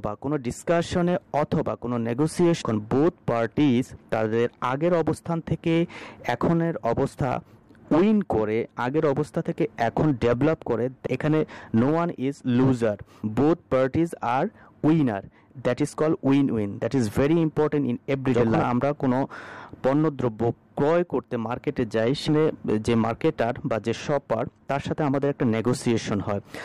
কোনো ডিসকাশনে অথবা কোনো নেগোসিয়েশনে যখন বোথ পার্টিস তাদের আগের অবস্থান থেকে এখনের অবস্থা উইন করে আগের অবস্থা থেকে এখন ডেভেলপ করে এখানে no one is loser both parties R winner that is call win win that is very important in everyday আমরা কোনো পণ্যদ্রব্য ক্রয় করতে মার্কেটে যাই সেখানে যে মার্কেটার বা যে শপার তার সাথে আমাদের একটা নেগোসিয়েশন হয়